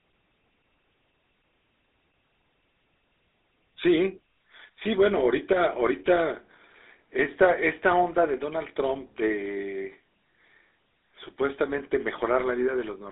Sí, sí, bueno, ahorita, ahorita, esta, esta onda de Donald Trump de supuestamente mejorar la vida de los